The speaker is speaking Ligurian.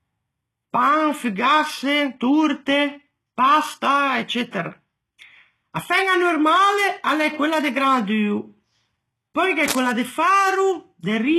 pan, fugasse, torte, pasta, eccetera. A fæña normale a l'é quella de gran duo. Pöi gh'é quella de faro, de